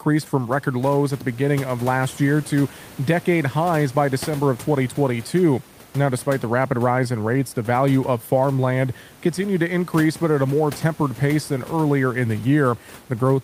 increased from record lows at the beginning of last year to decade highs by December of 2022. Now, despite the rapid rise in rates, the value of farmland continued to increase, but at a more tempered pace than earlier in the year. The growth